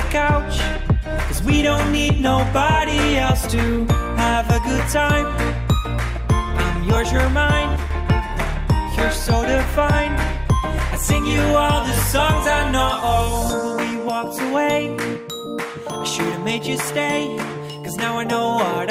we don't need nobody else to have a good time. I'm yours, you're mine. You're so divine. I sing you all the songs I know. Oh, we walked away. I should've made you stay. Cause now I know what